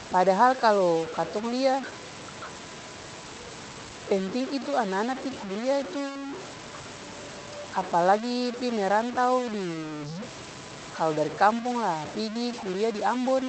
Padahal kalu katong lia penting itu ana-ana pi kulia itu apalagi pi merantau di, kalu dari kampong pigi kulia di ambon